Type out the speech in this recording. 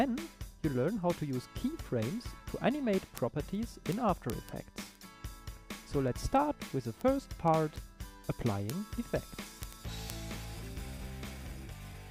Then you learn how to use keyframes to animate properties in After Effects. So let's start with the first part, applying effects.